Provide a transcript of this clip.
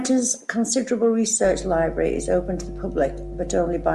Centre's considerable research library is open to the public, but only by